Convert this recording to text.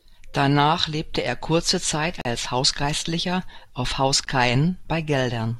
Danach lebte er kurze Zeit als Hausgeistlicher auf Haus Caen bei Geldern.